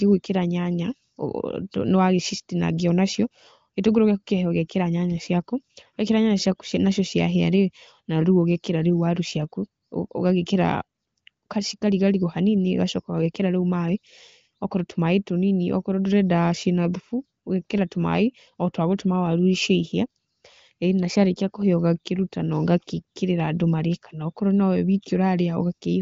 gũĩkĩra nyanya, nĩ wagĩcĩtinangĩa ona cio. Gĩtũngũrũ gĩakũ kĩa hĩa ũgekĩra nyanya ciaku. Wekĩra nyanya ciaku na cio cia hĩa rĩ na rĩũ ũgekĩra rĩũ warũ cĩakũ cĩkarigarigwo hanini ũgacoka ũgekĩra rĩũ maaĩ .Tũ maaĩ tũnini okorwo ndũrenda ciĩ na thubu ũgekĩra tũ maaĩ otwagũtũma warũ icio ĩhĩe na cia rĩkia kũhĩa ũgakĩrũta na ũgekĩrĩra andũ marĩe kana okorwo nowe wiki ũrarĩa ũga kĩ